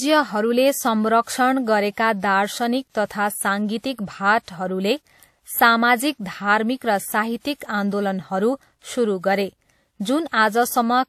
संरक्षण गरेका दार्शनिक तथा साङ्गीतिक भाटहरूले सामाजिक धार्मिक र साहित्यिक आन्दोलनहरू सुरु गरे जुन आजसम्म